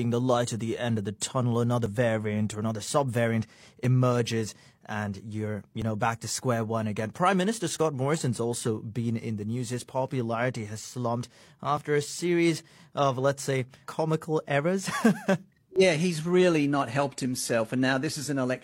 the light at the end of the tunnel, another variant or another sub-variant emerges and you're, you know, back to square one again. Prime Minister Scott Morrison's also been in the news. His popularity has slumped after a series of, let's say, comical errors. Yeah, he's really not helped himself. And now this is an election